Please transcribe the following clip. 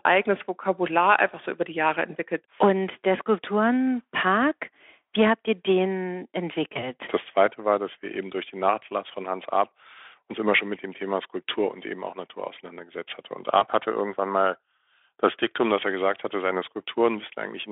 eigenes Vokabular einfach so über die Jahre entwickelt. Und der Skulpturenpark, wie habt ihr den entwickelt? Das zweite war, dass wir eben durch den Nachlass von Hans Ab uns immer schon mit dem Thema Skulptur und eben auch Natur auseinandergesetzt hatte. Und Ab hatte irgendwann mal das Diktum, dass er gesagt hatte, seine Skulpturen müssten eigentlich in